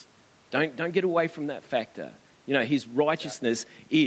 Don't, don't get away from that factor. You know, his righteousness yeah.